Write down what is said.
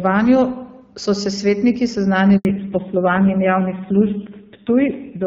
nadaljevanju so se svetniki seznanili s poslovanjem Javnih služb Ptuj